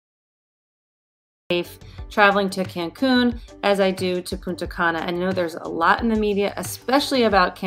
safe traveling to Cancun as I do to Punta Cana. I know there's a lot in the media, especially about